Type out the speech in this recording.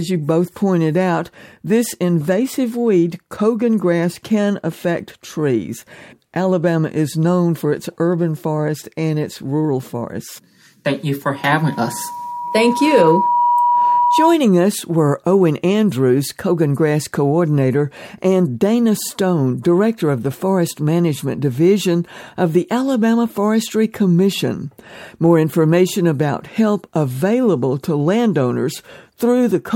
you both pointed out, this invasive weed, Cogongrass, can affect trees. Alabama is known for its urban forests and its rural forests. Thank you for having us. Thank you. Joining us were Owen Andrews, Cogongrass Coordinator, and Dana Stone, Director of the Forest Management Division of the Alabama Forestry Commission. More information about help available to landowners through the